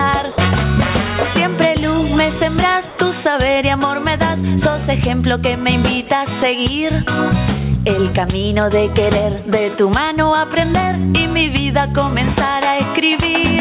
Siempre luz me sembras, tu saber y amor me das, sos ejemplo que me invita a seguir camino de querer, de tu mano aprender y mi vida comenzar a escribir.